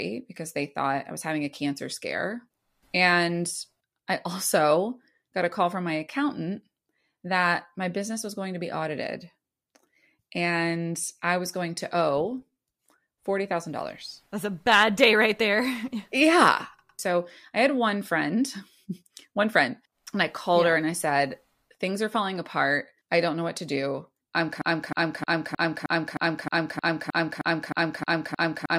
because they thought I was having a cancer scare. And I also got a call from my accountant that my business was going to be audited and I was going to owe $40,000. That's a bad day right there. yeah. So I had one friend, one friend, and I called yeah. her and I said, Things are falling apart. I don't know what to do. I'm coming